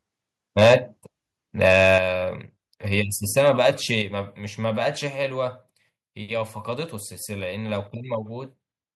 مات آه، هي السلسلة ما بقتش ما مش ما بقتش حلوة هي فقدته السلسلة لأن لو كان موجود